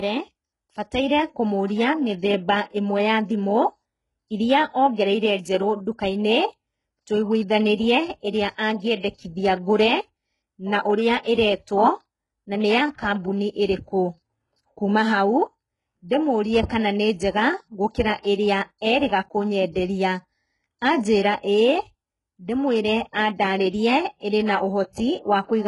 bataire kũmũria mĩthemba ĩmwe ya thimũ, iria ongereire njerũ nduka-inĩ, tũigwithanĩrie ĩrĩa angĩendekithia ngũre, na ũrĩa ĩretwo, na nĩ ya kambuni ĩrĩkũ, kuuma hau, ndĩmũrie kana nĩ njega gũkĩra ĩrĩa erĩga kũnyenderia, anjĩra ĩĩ, ndĩmwĩre andarĩrie ĩrĩ na ũhoti wa kũiga